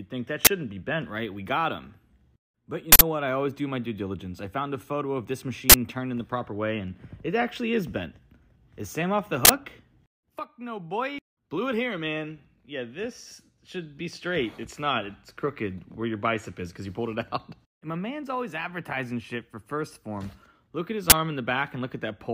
think that shouldn't be bent, right? We got him. But you know what? I always do my due diligence. I found a photo of this machine turned in the proper way, and it actually is bent. Is Sam off the hook? Fuck no, boy. Blew it here, man. Yeah, this should be straight. It's not. It's crooked where your bicep is because you pulled it out. And my man's always advertising shit for 1st Phorm. Look at his arm in the back and look at that